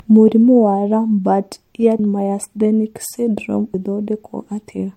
Mũrimũ wa Lambert Eaton myasthenic syndrome ũngĩthondekwo atĩa?